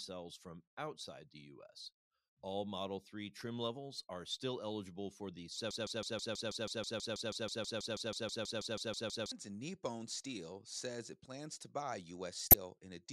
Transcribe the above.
cells from outside the US. All Model 3 trim levels are still eligible for the Japan's Nippon Steel says it plans to buy U.S. steel in a